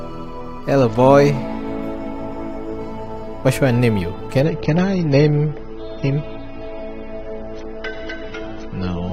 Hello, boy. What should I name you? Can I can I name him? No,